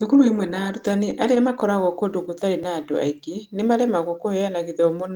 Thukuru imwe na arutani arĩa maikaraga kũndũ gũtarĩ na andũ aingĩ nĩ maaremagwo kũheana gĩthomo